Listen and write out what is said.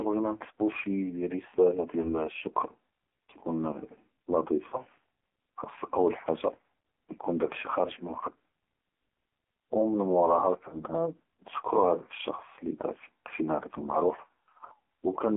בביג’נא נכתבו פ רסאלה דיאל אה אלשוכ’ר תכון אה לטיפה ח’אס, אול חאגה תיכון דאק שאי’ ח’ארג מן אללב ו מן מורהא כנשקורו האדאכ אלאנסאן אללי דאר פינה דאק אלאמערוף ו